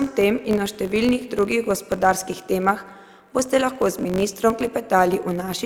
tem in o številnih drugih gospodarskih temah boste lahko z ministrom klepetali v naši